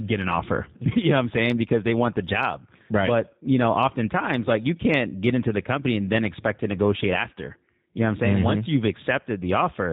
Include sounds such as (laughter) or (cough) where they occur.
get an offer. (laughs) you know what I'm saying? Because they want the job. Right. But you know, oftentimes like you can't get into the company and then expect to negotiate after. You know what I'm saying? Mm-hmm. Once you've accepted the offer,